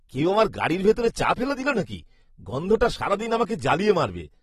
কেউ আমার গাড়ির ভিতরে চা ফেলে দিল নাকি? গন্ধটা সারা দিন আমাকে জ্বালিয়ে মারবে।